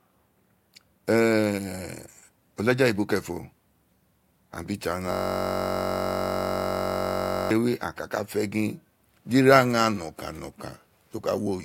ee o̦laja oyibo kerenfo̦ aghaan bi ti aa ghaan we aghaan ka ka fe gin di iraran no kan ka no̦kan do ka wo̦